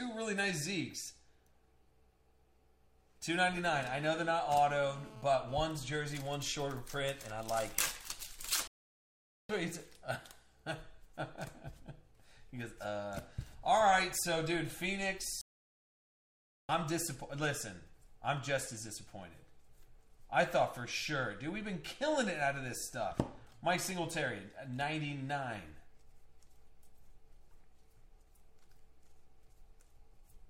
two really nice Zekes. 299. I know they're not autoed, but one's jersey, one's shorter print, and I like it. what he's. He goes, uh, all right, so dude, Phoenix, I'm disappointed. Listen, I'm just as disappointed. I thought for sure, dude, we've been killing it out of this stuff. Mike Singletary, 99.